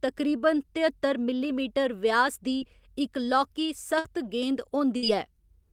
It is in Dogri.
तकरीबन तेअत्तर मिलीमीटर व्यास दी इक लौह्‌‌‌की, सख्त गेंद होंदी ऐ।